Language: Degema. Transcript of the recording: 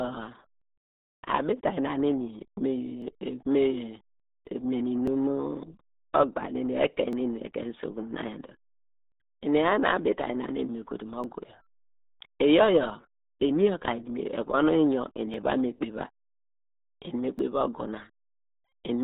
dor abi tainy na nu eni ala me mene inum nu ogbal neni ekein neni ekein usokun na yor na dor eni eyan abi tainy na nu eny me kotu mu ogu yor iyor yor eni yor ka evon nyor eva me kpeva, eni me kpev ogu na eni